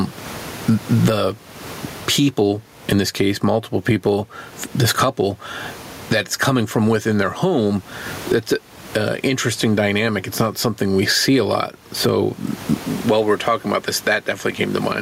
the people, in this case, multiple people, this couple, that's coming from within their home, that's an interesting dynamic. It's not something we see a lot. So while we're talking about this, that definitely came to mind.